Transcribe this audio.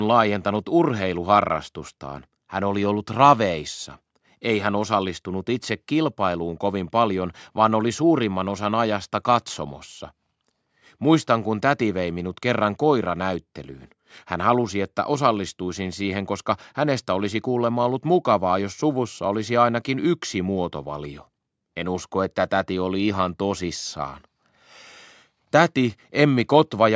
laajentanut urheiluharrastustaan. Hän oli ollut raveissa. Ei hän osallistunut itse kilpailuun kovin paljon, vaan oli suurimman osan ajasta katsomossa. Muistan, kun täti vei minut kerran koiranäyttelyyn. Hän halusi, että osallistuisin siihen, koska hänestä olisi kuulemma ollut mukavaa, jos suvussa olisi ainakin yksi muotovalio. En usko, että täti oli ihan tosissaan. Täti, Emmi Kotva